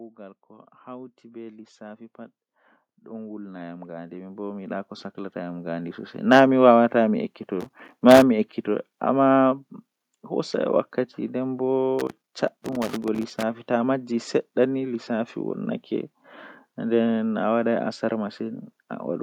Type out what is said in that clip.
man don wela mi